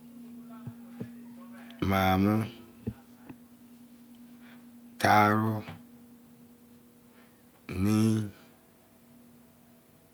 maamu, taaru, nein,